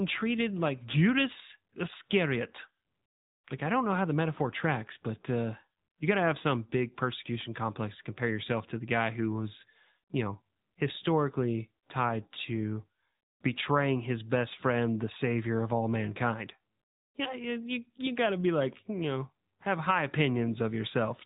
treated like Judas Iscariot. Like, I don't know how the metaphor tracks, but uh, you got to have some big persecution complex to compare yourself to the guy who was, you know, historically tied to betraying his best friend, the savior of all mankind. Yeah, you, you, you got to be like, you know, have high opinions of yourself